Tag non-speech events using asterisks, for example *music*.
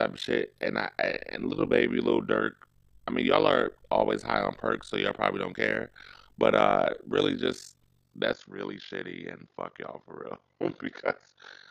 type of shit. And I and Lil Baby, Lil Durk, I mean, y'all are always high on perks, so y'all probably don't care. But uh, really, just that's really shitty and fuck y'all for real. *laughs* because,